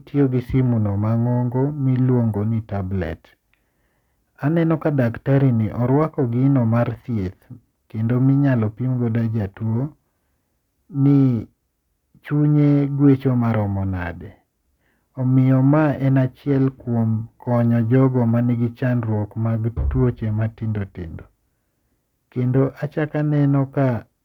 gitiyo gi simo no mang'ongo miluongo ni tablet. Aneno ka daktari ni orwako gino mar thieth kendo minyalo pim godo jatuo ni chunye gwecho maromo nade. Omiyo ma en achiel kuom konyo jogo man gi chandruok mag tuoche matindo tindo. Kendo achak aneno ka